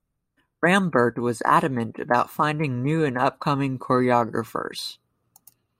Rambert was adamant about finding new and upcoming choreographers.